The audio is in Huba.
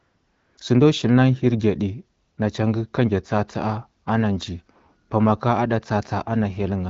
Səndo shili na nghə hirgyaɗi nacha ngə ka ngya tsa atsa a ana ji, pama ka a ɗa tsa atsa a ana hyel ngha